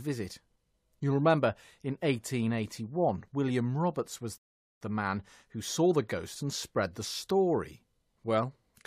visit. You'll remember in 1881, William Roberts was the man who saw the ghost and spread the story. Well,